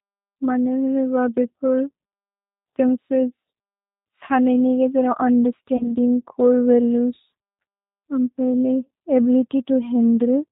मननर् ब भिपुर्। तुम्सेज्, सानय् नेगे जर उन्देर्स्तन्दिन्ग्, चोरे वलुएस्। Ample, ability to हन्द्ले।